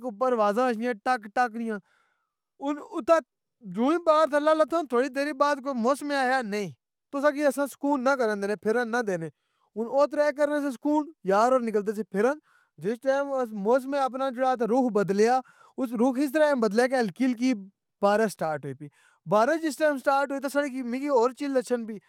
اوپر وازاں اشنیاں ٹک ٹک نیاں۔ ہن اتھا جو ہی باہر تھلے لتھاں تھوڑی دیری بعد کوئی موسم اخیا نہیں۔ تُساں کی اساں سکون نہ کرن دینے پھرن نہ دینے۔ ہن او ترے کرنے سہ سکون۔ یار اور نکلتے سے پھرن۔ جس ٹائم اس موسمے اپنا جیڑا تہ رُخ بدلیا۔ اُس رُخ اس طرح بدلیا کہ ہلکی ہلکی بارش سٹارٹ ہوئی پی۔ بارش جس ٹائم سٹارٹ ہوئی تہ سن کی مِکی اور چل اچھن پی۔